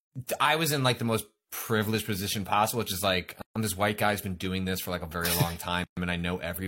I was in like the most privileged position possible, which is like I'm this white guy who's been doing this for like a very long time and I know